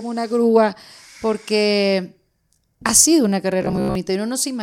una grúa, porque ha sido una carrera muy bonita y uno no se